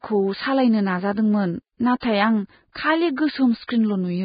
खौ सालायनो नाजादोंमोन, नाथाय आं खालि गोसोम स्क्रिनल' नुयो।